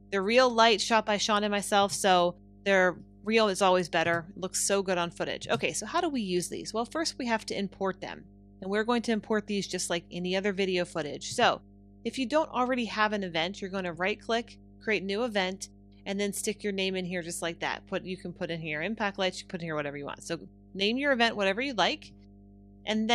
They're real light shot by Sean and myself, so they're Real is always better. It looks so good on footage. Okay, so how do we use these? Well, first we have to import them. And we're going to import these just like any other video footage. So if you don't already have an event, you're going to right click, create new event, and then stick your name in here just like that. Put You can put in here impact lights, you can put in here whatever you want. So name your event whatever you like. And